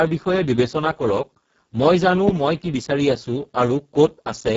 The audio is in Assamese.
বিষয়ে বিবেচনা কৰক, ""মই জানো মই কি বিচাৰি আছোঁ আৰু ক'ত আছে,